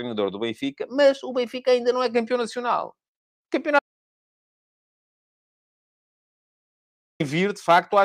treinador do Benfica, mas o Benfica ainda não é campeão nacional. O campeonato vir, de facto,